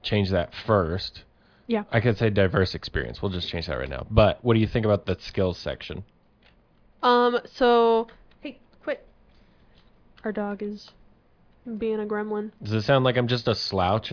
change that first. Yeah. I could say diverse experience. We'll just change that right now. But what do you think about the skills section? Um, so hey, quit. Our dog is being a gremlin. Does it sound like I'm just a slouch